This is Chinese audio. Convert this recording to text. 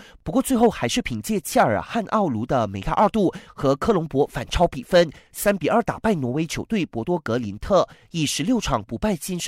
不过最后还是凭借切尔汉奥卢的梅开二度和克隆博反超比分，三比二打败挪威球队博多格林特，以十六场不败金